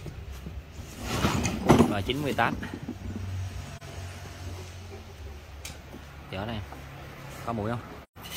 rồi 98 dở đây có mũi không